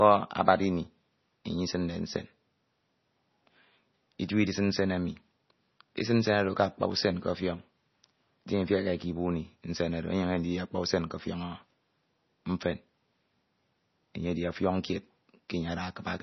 abad ini isiñde nsen itie idisin nsen emi isin nsen oro ke akpa usen k'ọfiọn ete inyuñ ifiak ika ekeburi nsen oroke akpa usen k'ọfiọñ mfen enye edi ọfiọñ kied ke enye ada akiba